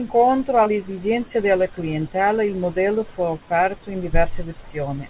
incontro alle esigenze della clientela, il modello fu offerto in diverse versioni.